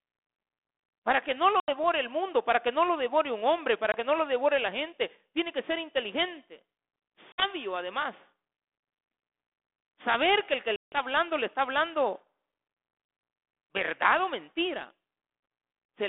Para que no lo devore el mundo, para que no lo devore un hombre, para que no lo devore la gente. Tiene que ser inteligente, sabio además. Saber que el que le hablando le está hablando verdad o mentira. Se